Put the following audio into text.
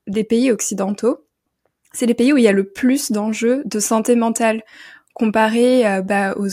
des pays occidentaux, c'est les pays où il y a le plus d'enjeux de santé mentale comparé euh, bah, aux,